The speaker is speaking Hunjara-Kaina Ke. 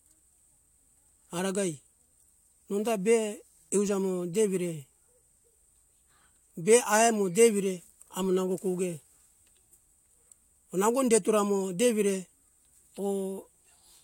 aragai nundabe ujamo de evire be ai mo de evire amo nango koge nango ondetora mo de evire oh